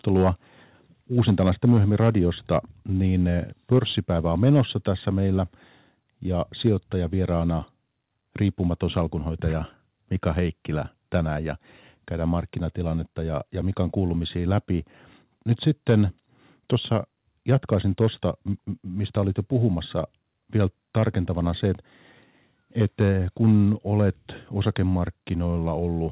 keskustelua uusintana sitten myöhemmin radiosta, niin eh, pörssipäivä on menossa tässä meillä ja sijoittaja vieraana riippumaton salkunhoitaja Mika Heikkilä tänään ja käydään markkinatilannetta ja, ja Mikan kuulumisia läpi. Nyt sitten tuossa jatkaisin tuosta, mistä olit jo puhumassa vielä tarkentavana se, että että eh, kun olet osakemarkkinoilla ollut